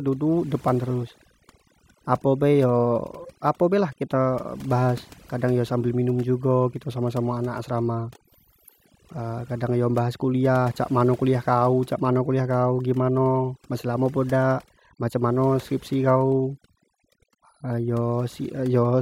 duduk depan terus, apo be yo apo lah yang kito bahas kadang yo sambal minum jugo kito samo- samo anak asrama kadang yo membahas kuliah cak mano kuliah kau-cak mano kuliah kau gimano masih lamo apo ndak, macam mano skripsi kau yo se-